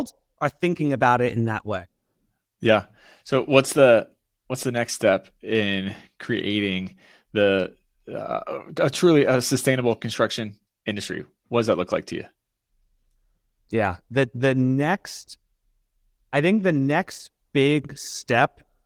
are thinking about it in that way. Yeah. So what's the what's the next step in creating the uh, a truly a sustainable construction industry? What does that look like to you? Yeah. The the next I think the next big step